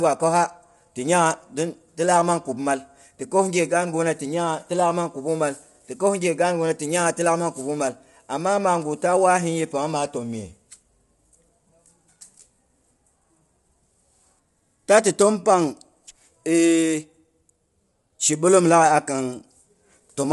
gwa koha ti nyangha don tilaak mang kub mal, ti koh ghe gaan gu na ti nyangha don ti laak nang kubung mal amma wukyana ngha ta wur hin yep pang nyu maa tim mye ta ti tom pang eh shibilom laghai a kin tomong